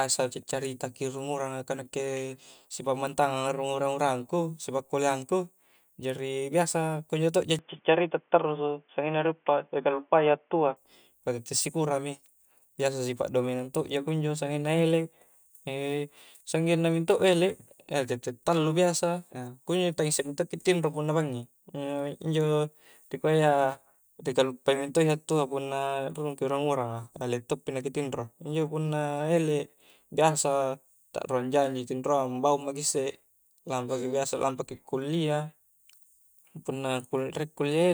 biasa cari'caritaki rung urang a ka nakke sipammantangngang a rung urang urang ku sipakkuliang ku jari biasa kunjo todo jkin cari'carita tarrusu sanggenna ri kaluppai hattua angkua tette sikurami biasa sipakdomengang to ja kunjo sanggenna elek, sanggenna mintodo elek edd, tettek tallu biasa kunjo tala ngissek mintodo ki tinro punna bangngi, injo ruikuanyya rikaluppai miontodo i hattua punna rurung ki urang urang a, elek to pi naki tinro, injo punna elek biasa ta ruang jang tinroa mbaung mki issek, lampa ki biasa lampaki kuliah, punna riek kuliah